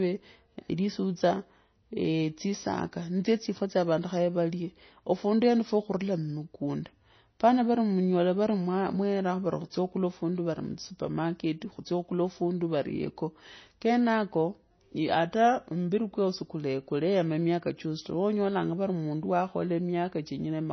lisutsa tsisaga nitsyo tsifwa tsya vandu nenye valge ofundi yani fwa khurule mukanda panavari munyole vari mwagerakho khutsya khukuna fanalu musuomaketi khutsya khukula fundu exo kemako ata mmbiri kweawo sikale sikulenga miaka chenecho chasi ta niwonyolanga mundu wa khola emaka chanyare